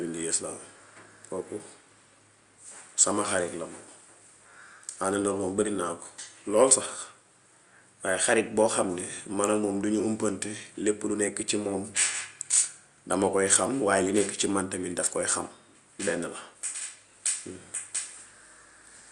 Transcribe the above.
seven years la am. Kooku sama xarit la man, àndandoo moom bërinaa ko lool sax waaye xarit boo xam ne man ak moom duñu humpante lépp lu nekk ci moom dama koy xam waaye li nekk ci man tamit daf koy xam benn la.